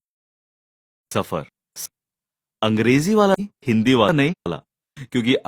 सफर अंग्रेजी वाला नहीं हिंदी वाला क्योंकि